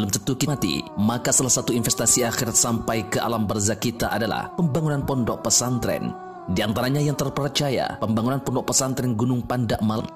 belum tentu kita nikmati. Maka salah satu investasi akhirat sampai ke alam barzah kita adalah pembangunan pondok pesantren. Di antaranya yang terpercaya, pembangunan pondok pesantren Gunung Pandak Malang,